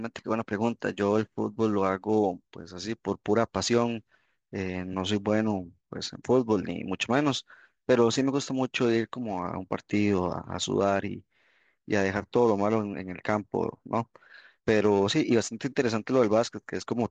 realmente qué buena pregunta. Yo el fútbol lo hago pues así por pura pasión. eh, no soy bueno pues en fútbol ni mucho menos, pero sí me gusta mucho ir como a un partido a, a sudar y, y a dejar todo lo malo en, en el campo, ¿no? Pero sí, y bastante interesante lo del básquet, que es como